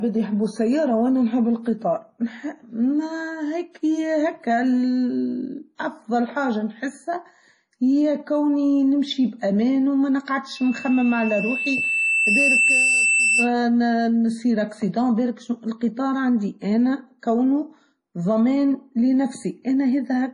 يحبوا السيارة وانا نحب القطار ما هيك هاكا أفضل حاجة نحسها هي كوني نمشي بأمان وما نقعدش نخمم على روحي بيرك تضران نصير أكسيدان بيرك القطار عندي أنا كونه ضمان لنفسي أنا هيذا هكا